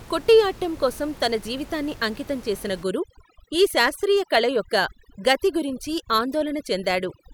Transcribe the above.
కుటియాట్టం కోసం తన జీవితాన్ని అంకితం చేసిన గురు, ఈ శాస్త్రీయ కళ యొక్క గతి గురించి ఆందోళన చెందాడు.